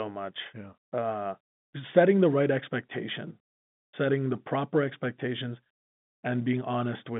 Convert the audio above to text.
much. Yeah. Uh, setting the right expectation, setting the proper expectations and being honest